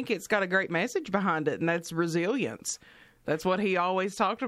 it's got a great message behind it, and that's resilience. That's what he always talked